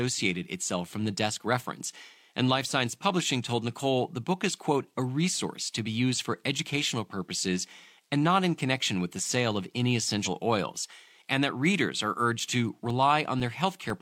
itself from the desk reference. And Life Science Publishing told Nicole the book is, quote, a resource to be used for educational purposes and not in connection with the sale of any essential oils, and that readers are urged to rely on their healthcare